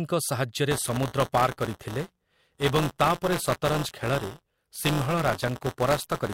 ସାହାଯ୍ୟରେ ସମୁଦ୍ର ପାର କରିଥିଲେ ଏବଂ ତା'ପରେ ସତରଞ୍ଜ ଖେଳରେ ସିଂହଳ ରାଜାଙ୍କୁ ପରାସ୍ତ